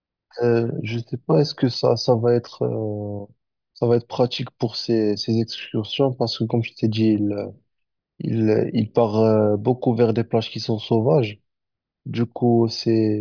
Euh, je sais pas, est-ce que ça, ça va être, euh, ça va être pratique pour ces, ces excursions parce que, comme je t'ai dit, il, il, il part euh, beaucoup vers des plages qui sont sauvages. Du coup, c'est